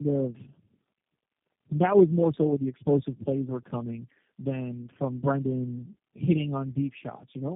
of that was more so where the explosive plays were coming than from Brendan hitting on deep shots. You know,